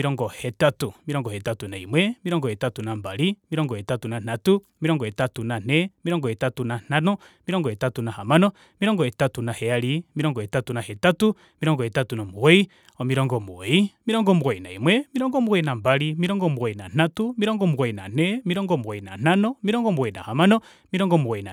omilongo hetatu omilongo hetatu naimwe omilongo hetatu nambali omilongo hetatu nanhatu omilongo hetatu nanhee omilongo hetatu nanhano omilongo hetatu nahamano omilongo hetatu heyali omilongo hetatu hetatu omilongo hetatu nomugoyi omilongo omugoyi omilongo omugoyi naimwe omilongo omugoyi nambali omilongo omugoyi nanhatu omilongo mugoyi nanhee omilongo omugoyi nanhano omilongo omugoyi nahamano omilongo omugoyi